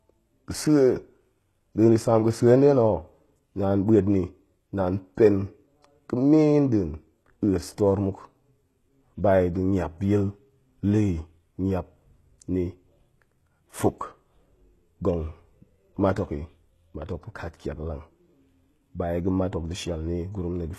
ga̱sa̱e, nɗin yisam ga̱ sa̱e nɗe na̱, naan ɓuet ni, naan pen ga̱me nɗin a̱s toor muk bayi da̱ niap yil liyi, niap ni fuk ngong mat hok i, mat hok kat ƙiaklang, ba i ga̱ mat da̱ shial ni gurum na̱